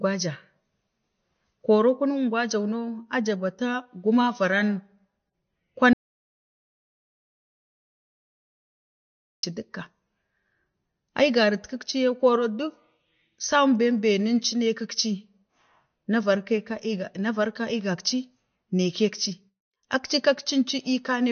ingwa ja, kor kunem ungwajawu no, a ja beta guma varahg, kwan kukci duk, ai garut kikci kor duk san bembe nincii iikəkci na varkə ike, na varka isakci ne kakci, aci ka akci inci ikwani